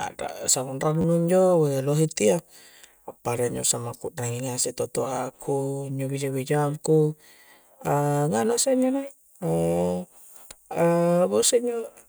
samang rannu injo lohe intia appada injo sama ku ukrangi ngasek totoa ku injo bijan-bijang ku nganu a isse injo naik bose injo